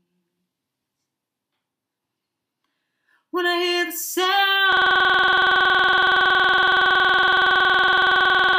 When I hear the sound